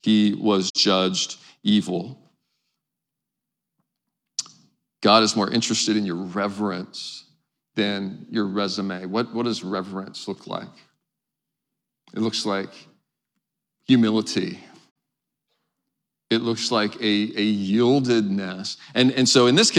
he was judged evil. God is more interested in your reverence than your resume. What, what does reverence look like? It looks like humility. It looks like a, a yieldedness. And, and so in this